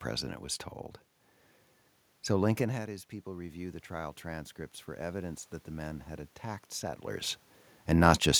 president was told. So Lincoln had his people review the trial transcripts for evidence that the men had attacked settlers and not just